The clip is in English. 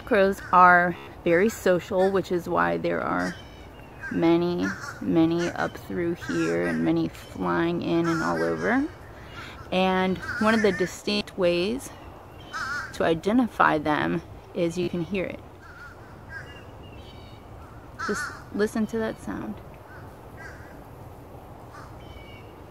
crows are very social, which is why there are many, many up through here and many flying in and all over. And one of the distinct ways to identify them is you can hear it. Just listen to that sound.